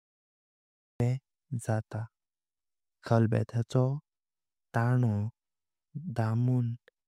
जाता। खलबद्याचो दाणो दामून